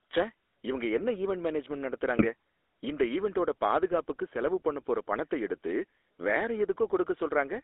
ச்சே! இவங்க என்ன ஈவண்ட் மேனேஜ்மெண்ட் நடத்துறாங்க, இந்த ஈவண்டோட பாதுகாப்புக்கு செலவு பண்ணப்போற பணத்த எடுத்து வேற எதுக்கோ கொடுக்க சொல்றாங்க